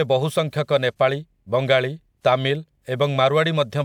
ବହୁସଂଖ୍ୟକ ନେପାଳୀ, ବଙ୍ଗାଳୀ, ତାମିଲ୍ ଏବଂ ମାରୱାଡ଼ୀ ମଧ୍ୟ